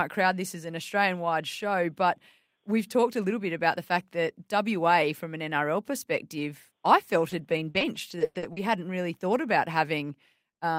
crowd, this is an Australian wide show, but we've talked a little bit about the fact that WA, from an NRL perspective, I felt had been benched, that, that we hadn't really thought about having